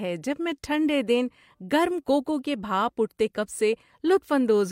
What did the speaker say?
ہے جب میں ٹھنڈے دن گرم کوکو کے بھاپ اٹھتے کپ سے لطف اندوز